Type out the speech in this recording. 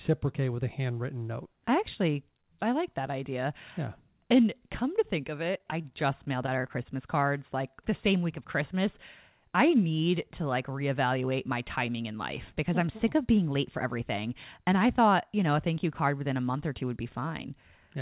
reciprocate with a handwritten note. I actually I like that idea. Yeah. And come to think of it, I just mailed out our Christmas cards like the same week of Christmas. I need to like reevaluate my timing in life because I'm sick mm-hmm. of being late for everything. And I thought, you know, a thank you card within a month or two would be fine.